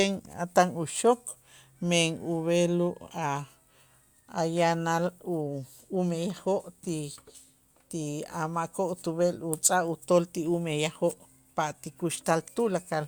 chen a' tan uxok men ub'eloo' a' ya naal u- umeyajoo' ti- ti a' makoo' tub'el utz'aj utool ti umeyajoo' pa' ti kuxtal tulakal